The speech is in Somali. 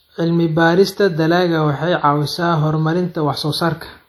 Cilmi-baarista dalagga waxay caawisaa horumarinta wax-soo-saarka.